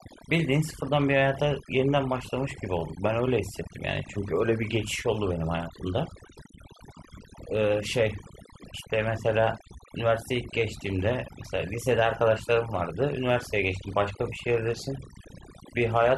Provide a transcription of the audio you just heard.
bildiğin sıfırdan bir hayata yeniden başlamış gibi olduk. Ben öyle hissettim yani. Çünkü öyle bir geçiş oldu benim hayatımda. Ee, şey, işte mesela üniversiteye ilk geçtiğimde, mesela lisede arkadaşlarım vardı. Üniversiteye geçtim, başka bir şehirdesin. bir hayat